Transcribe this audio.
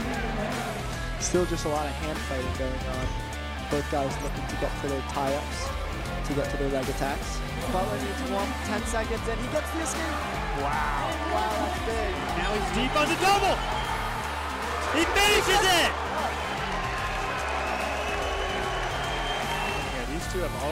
Still just a lot of hand fighting going on. Both guys looking to get to their tie-ups, to get to their leg attacks. Butler needs one, 10 seconds, and he gets the escape. Wow. Wow, that's big. Now he's deep on the double. He finishes it. two have